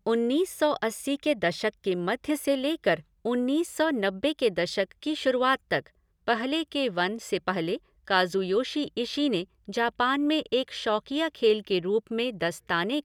उन्नीस सौ अस्सी के दशक के मध्य से लेकर उन्नीस सौ नब्बे के दशक की शुरुआत तक, पहले के वन से पहले, काज़ुयोशी इशी ने जापान में एक शौकिया खेल के रूप में दस्ताने